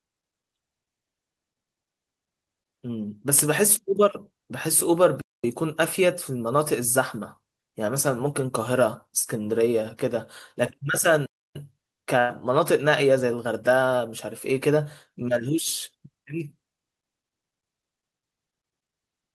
مم. بس بحس اوبر بحس اوبر بيكون افيد في المناطق الزحمه يعني مثلا ممكن القاهره اسكندريه كده لكن مثلا كمناطق نائيه زي الغردقه مش عارف ايه كده ملهوش